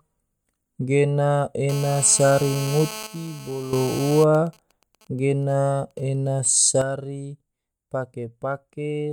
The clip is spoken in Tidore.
gena ena sari nguti bolo ua gena ena sari pake-pake